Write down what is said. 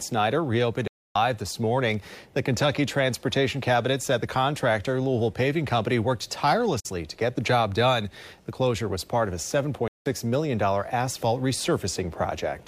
Snyder reopened 5 this morning. The Kentucky Transportation Cabinet said the contractor, Louisville Paving Company, worked tirelessly to get the job done. The closure was part of a $7.6 million asphalt resurfacing project.